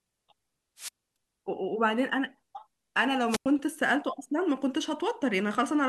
و- وبعدين انا انا لو كنت سألته اصلا ما كنتش هتوتر يعني انا خلاص انا